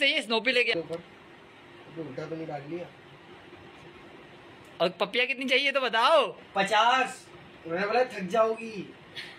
वैसे ये स्नोपी लेके गुड्ढा तो नहीं डाल लिया और पपिया कितनी चाहिए तो बताओ पचास उन्होंने बोला थक जाओगी